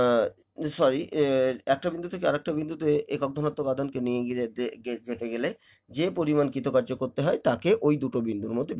sorry একটা বিন্দু থেকে আরেকটা বিন্দুতে একক ধনাত্মক আধানকে নিয়ে গিয়ে যেতে গেলে যে পরিমাণ কৃতকার্য করতে হয় তাকে ওই দুটো বিন্দুর মধ্যে